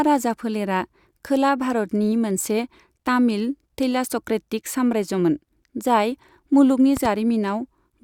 राजाफोलेरा खोला भारतनि मोनसे तामिल थैलास'क्रेटिक साम्रायजोमोन, जाय मुलुगनि जारिमिनाव